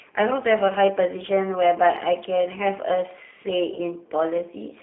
I hope to have a higher position whereby I can have a say in policies